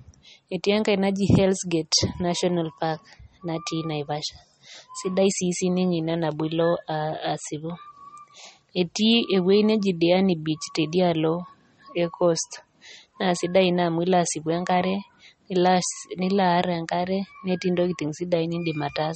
Etii enkai naji, Hell's gate national park natii Naivasha, sidai sii sininye Ina nabo ilo aasipu. Etii ewueji naji Diani beach teidialo e Coast naa sidai Ina amu ilo aasipu enkare, nilo aar enkare netii intokitin sidain niindim ataasa